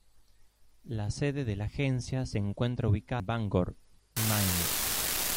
La sede de la agencia se encuentra ubicada Bangor, Maine.